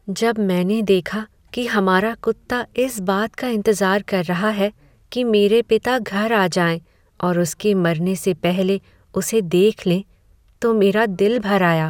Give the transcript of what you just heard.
जब मैंने देखा कि हमारा कुत्ता इस बात का इंतजार कर रहा है कि मेरे पिता घर आ जाएँ और उसके मरने से पहले उसे देख लें तो मेरा दिल भर आया।